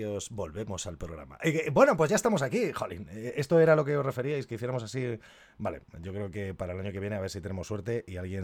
volvemos al programa. Eh, eh, bueno, pues ya estamos aquí, jolín. Eh, esto era lo que os referíais, que hiciéramos así. Vale, yo creo que para el año que viene, a ver si tenemos suerte y alguien